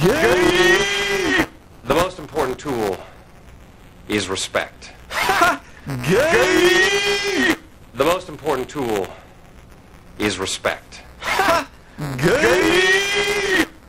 Gay. Gay. The most important tool is respect. Ha! Gay. Gay. The most important tool is respect. Ha! Gay. Gay.